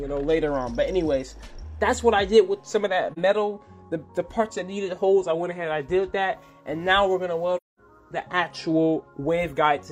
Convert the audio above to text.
you know, later on. But anyways, that's what I did with some of that metal, the, the parts that needed holes, I went ahead and I did that. And now we're gonna weld the actual waveguide